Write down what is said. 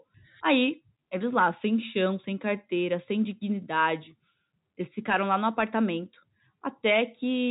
Aí, eles lá, sem chão, sem carteira, sem dignidade, eles ficaram lá no apartamento, até que